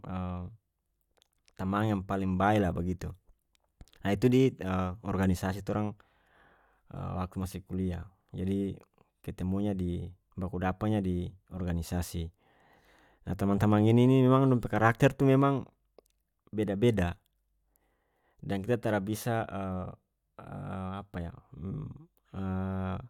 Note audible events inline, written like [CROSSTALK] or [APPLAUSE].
[HESITATION] tamang yang paling bae lah bagitu ah itu di [HESITATION] organisasi torang [HESITATION] waktu masih kuliah jadi ketemunya di bakudapanya di organisasi nah tamang-tamang ini ni memang dong pe karakter tu memang beda-beda deng kita tara bisa [HESITATION] [HESITATION] apa yah [HESITATION]